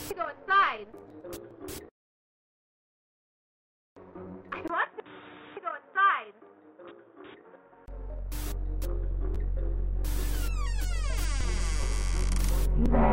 to go inside! I want to go inside!